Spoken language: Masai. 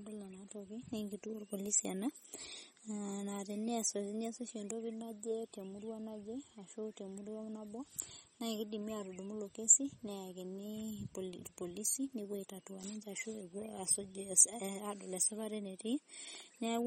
ena mbae naa enkituo irpolisi ena naa teeniasa oshi entoki temurua naje naa kidimi atudumu elo kesipa neyakini irpolisi nepuo aitatua ninche ashu epuo adol esipata enetii